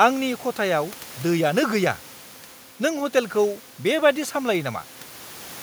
आंनि खथायाव दैयानो गैया! नों हटेलखौ बेबादि सामलायो नामा?